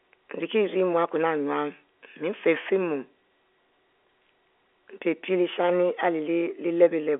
rie kie mua kuen e innu nfie-fieh mua npie-pie ishin ari leh lelebo